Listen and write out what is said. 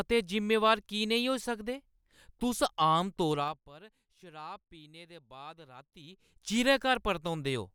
मते जिम्मेवार की नेईं होई सकदे? तुस आमतौरा पर शराब पीने दे बाद राती चिरें घर परतोंदे ओ।